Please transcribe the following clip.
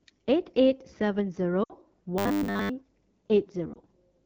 eight eight seven Zero one nine eight Zero